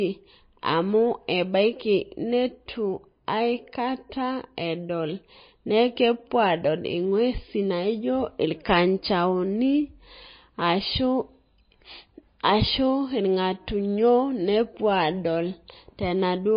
amu ebaiki neitu aikata edol nekepuo adol ing'uesi naijo irkanchaoni, ashu irng'atunyo nepuo adol tenaduo